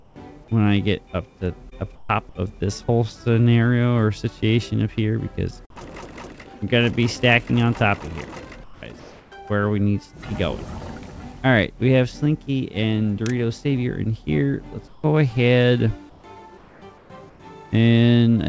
when I get up to up top of this whole scenario or situation up here because I'm gonna be stacking on top of here, guys. Where we need to be going. All right, we have Slinky and Dorito Savior in here. Let's go ahead. And I